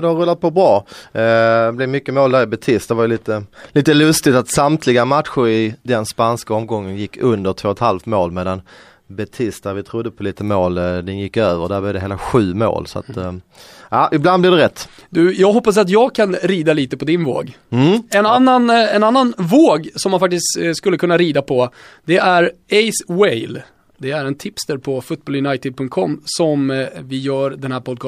det har rullat på bra. Eh, blev mycket mål där i Betis. Det var ju lite, lite lustigt att samtliga matcher i den spanska omgången gick under 2,5 mål medan Betis där vi trodde på lite mål, eh, den gick över. Där blev det hela sju mål. Så att, mm. Eh, ja, ibland blir det rätt. Du, jag hoppas att jag kan rida lite på din våg. Mm. En, ja. annan, eh, en annan våg som man faktiskt skulle kunna rida på, det är Ace Whale. Det är en tipster på footballunited.com som vi gör den här podcasten